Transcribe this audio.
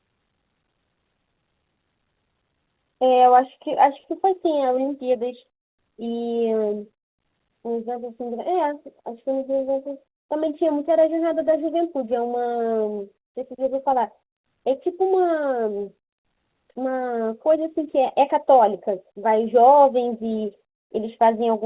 É, eu acho que acho que foi sim, a Olimpíadas e uh, um evento assim, é, acho que um evento. Também tinha muito, era a Jornada da Juventude, é uma, não sei se você já ouviu falar. É tipo uma uma coisa assim que é, é católica. Vai jovens e eles fazem